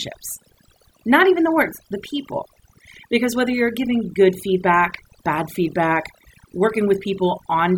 Not even the words, the people because whether you're giving good feedback, bad feedback, working with people on